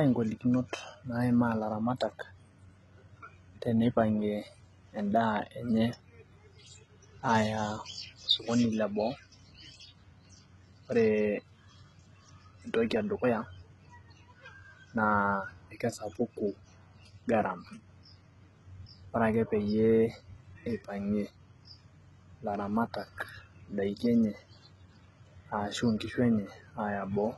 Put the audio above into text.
ngolikinot naimaa laramatak tenipangie endaa enye aya osokoni leboo ore entoki edukuya nakesapuki garama ore ake peipangie laramatak endaa enye ashu nkishu enye